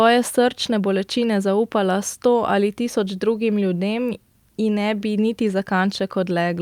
svoje srčne bolečine zaupala sto ali tisoč drugim ljudem, ji ne bi niti za kanček odleglo.